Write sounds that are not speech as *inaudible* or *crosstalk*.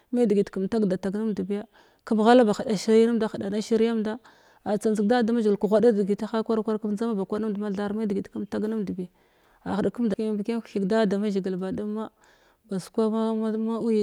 me digit kem tag datag nnemnd biya kəm ghala ba shiɓa ashirin nnumda hida ba shiruyamda a tsantsig da damazhigil keghada digit hakwar kwar kum dzama ba kwan nnumf mathat me digit kem tag nnumndiu *unintelligible* da damazhigil ba a damma bama ma